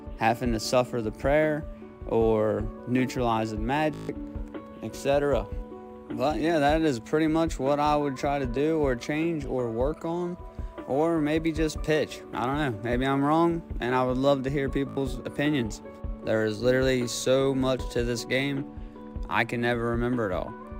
having to suffer the prayer or neutralizing magic, etc. But yeah, that is pretty much what I would try to do or change or work on or maybe just pitch. I don't know. Maybe I'm wrong and I would love to hear people's opinions. There is literally so much to this game. I can never remember it all.